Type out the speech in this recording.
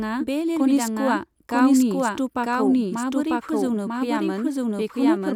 बे लिरबिदाङा कनिष्कआ गावनि स्तूपाखौ माबोरै फोजौनो फैयामोन